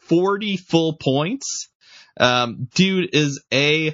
40 full points. Um, dude is a